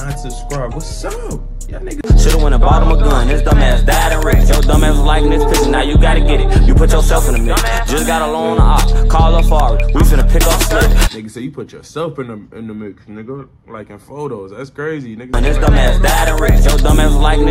not subscribed. What's up? Should've went and bought him a gun. This dumbass died and rich. Your dumbass was liking this picture. Now you gotta get it. You put yourself in the mix. Just got a loan on the op. Call up Ari. We finna pick up slick. Nigga say you put yourself in the in the mix, nigga. Like in photos. That's crazy, nigga. this dumbass died and rich. Your dumbass was liking